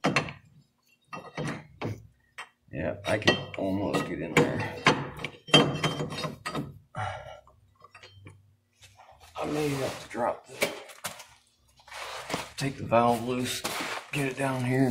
I can almost get in there. I may have to drop the, take the valve loose, get it down here and